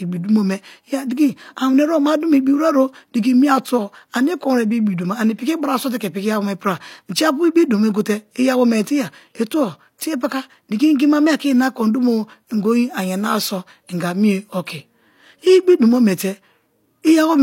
ibi dumo me ya diki ani erebo ma a dumo ibiwere-o diki me atubo ani i kon were be ibi dumo me ani piki bra sua te ke rawome piriba, japu ibidumo go iyawome ye itubo tie paka diki ingo oin ayana-a so inga mie oki. Ibi dumo miete iyawome